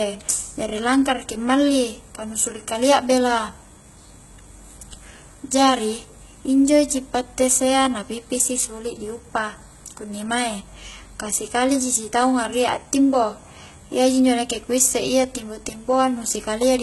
jari langkara ki ammali ka nu suli kalia bela jari injo ji pettesea na pippisi suli di uppa kunni mae, ka sikaliji si taunga riek attimbo iyaji injo ku isse iya timbo-timboa nu sikalia